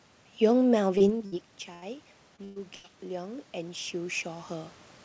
Yong Melvin Yik Chye Liew Geok Leong and Siew Shaw Her